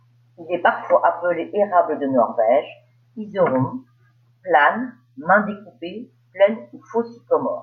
Il est parfois appelé Érable de Norvège, Iseron, Plane, Main-découpée, Plaine ou Faux Sycomore.